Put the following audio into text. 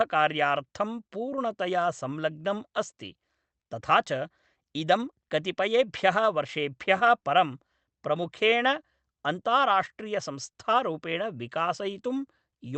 पूर्णतया संलग्नम् अस्ति तथा च इदं कतिपयेभ्यः वर्षेभ्यः परं प्रमुखेण अन्ताराष्ट्रियसंस्थारूपेण विकासयितुं